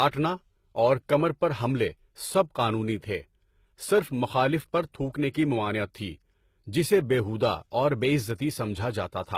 کاٹنا اور کمر پر حملے سب قانونی تھے، صرف مخالف پر تھوکنے کی ممانعت تھی جسے بے ہودہ اور بے عزتی سمجھا جاتا تھا۔